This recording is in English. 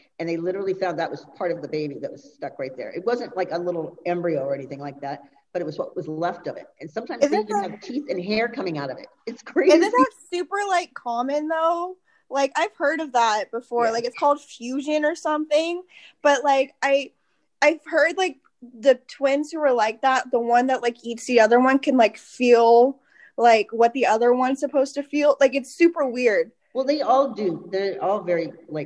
And they literally found that was part of the baby that was stuck right there. It wasn't like a little embryo or anything like that but it was what was left of it. And sometimes Isn't they even that, have teeth and hair coming out of it. It's crazy. Isn't that super like common though? Like I've heard of that before. Yeah. Like it's called fusion or something. But like I I've heard like the twins who are like that, the one that like eats the other one can like feel like what the other one's supposed to feel. Like it's super weird. Well, they all do. They're all very like